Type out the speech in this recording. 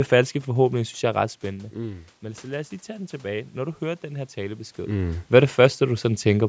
falske forhåbninger, synes jeg er ret spændende. Mm. Men så lad os lige tage den tilbage. Når du hører den her talebesked, mm. hvad er det første, du sådan tænker